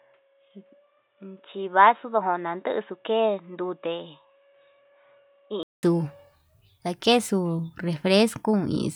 chivaxu chikunan nduxu ke ndute ixuu ndakexu refresco